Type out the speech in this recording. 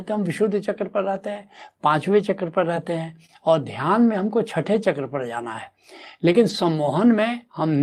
हम विशुद्ध चक्र पर रहते हैं पांचवें चक्र पर रहते हैं और ध्यान में हमको छठे चक्र पर जाना है लेकिन सम्मोहन में हम